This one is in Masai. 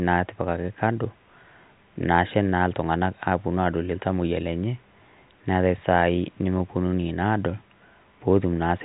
naa naatipikaki kando naashe na iltunganak aponu adol iltamoyia lenye neetai isaii nemeponunui naa adol peetum naa